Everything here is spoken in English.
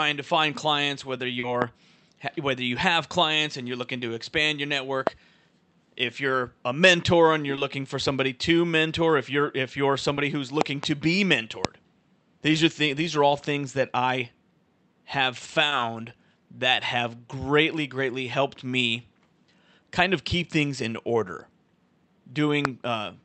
trying to find clients, whether you're whether you have clients and you're looking to expand your network if you're a mentor and you're looking for somebody to mentor, if you're if you're somebody who's looking to be mentored, these are th- these are all things that I have found that have greatly greatly helped me kind of keep things in order. Doing uh,